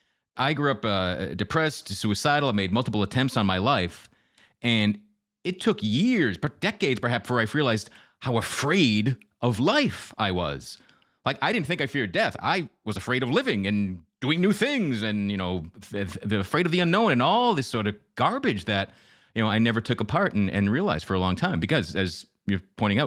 I grew up uh, depressed, suicidal. I made multiple attempts on my life. And it took years, but decades perhaps, before I realized how afraid of life I was. Like, I didn't think I feared death. I was afraid of living and doing new things and, you know, the afraid of the unknown and all this sort of garbage that, you know, I never took apart and, and realized for a long time. Because, as you're pointing out,